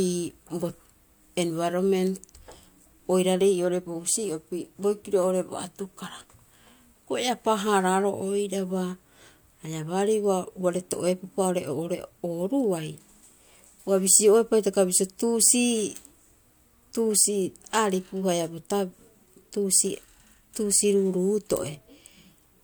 envarament oiraarei oo'ore bo husi'opi, boikiro oo'ore bo atukara. Hioko'i eapaa- haaraaroo oiraba, haia baarii ua, uare to'eepupa oo'ore ooruai, ooruai. Ua bisio'oepa hitaka bisio tuusi, tuusi aripu haia bo tabeo, tuusi, tuusi ruuruuto'e.